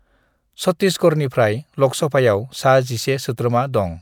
छत्तीसगढ़निफ्राय लोकसभायाव सा 11 सोद्रोमा दं।